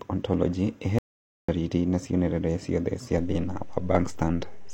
Ontology ndariri na cionereria ciothe cia thĩna wa Bangstad